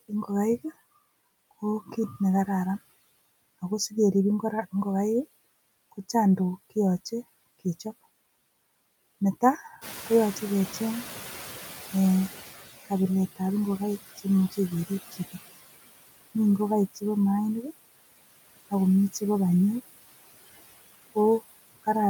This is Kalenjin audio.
ingokaik ko kit nekararan, ako sikeriib ingokaik ko chang tuguuk cheyoche chekecheng .Netai koyoche kecheng kabilet ab ingokaik cheimuche iriib chito. Mii ingokaik chebo mainik akomi chebo banyeek. Ko kararan